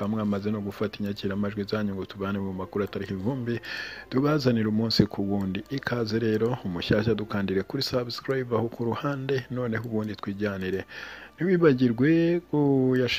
mwamaze no gufata inyakiramajwi zanyu ngo tubane mu makuru atariho ivumbi tubazanire umunsi ku wundi ikaze rero umushyashya dukandire kuri sabusikarayivu aho ku ruhande noneho ubundi twijyanire ntiwibagirwe kuyasharinga